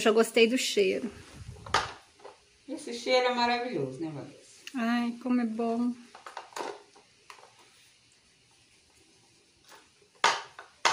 já gostei do cheiro. Esse cheiro é maravilhoso, né, Vanessa? Ai, como é bom.